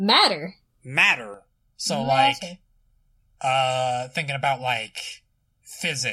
Matter. Matter. So matter. like uh thinking about like